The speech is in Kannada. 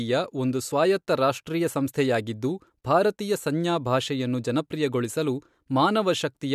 ಒಂದು ಸ್ವಾಯತ್ತ ರಾಷ್ಟ್ರೀಯ ಸಂಸ್ಥೆಯಾಗಿದ್ದು, ಭಾರತೀಯ ಸಂಜ್ಞಾ ಭಾಷೆಯನ್ನು ಜನಪ್ರಿಯಗೊಳಿಸಲು ಮಾನವಶಕ್ತಿಯ